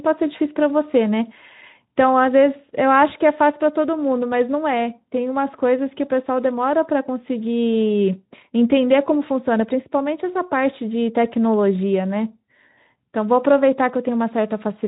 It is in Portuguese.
pode ser difícil para você, né? Então, às vezes, eu acho que é fácil para todo mundo, mas não é. Tem umas coisas que o pessoal demora para conseguir entender como funciona, principalmente essa parte de tecnologia, né? Então, vou aproveitar que eu tenho uma certa